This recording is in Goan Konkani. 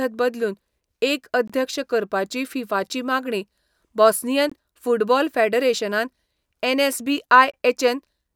बदलून एक अध्यक्ष करपाची 'फिफा'ची मागणी बोस्नियन फुटबॉल फॅडरेशनान एन.एस.बी.आय.एच न